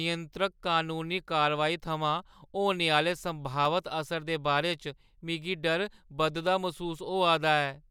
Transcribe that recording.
नियंत्रक कनूनी कारवाई थमां होने आह्‌ले संभावत असर दे बारे च मिगी डर बधदा मसूस होआ दा ऐ।